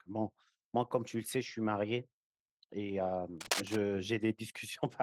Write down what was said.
que bon, moi, comme tu le sais, je suis marié et euh, je, j'ai des discussions